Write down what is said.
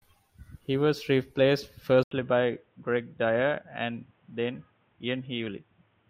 He was replaced firstly by Greg Dyer and then Ian Healy.